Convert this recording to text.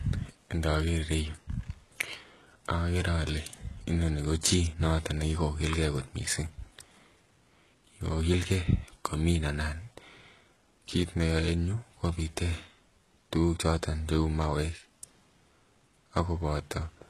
inoker ireyu okere ole inoni ko chii nekikokilgee kot missing kikokilgee komin anan kit neyoe en yuu kobite tuguk choton cheu mauek akoboto